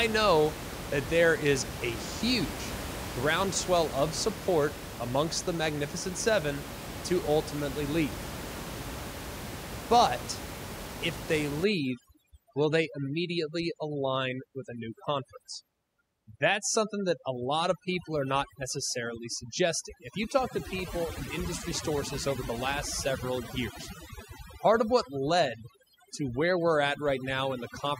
know that there is a huge groundswell of support amongst the Magnificent Seven to ultimately leave. But if they leave, will they immediately align with a new conference? That's something that a lot of people are not necessarily suggesting. If you talk to people and industry sources over the last several years, part of what led to where we're at right now in the conference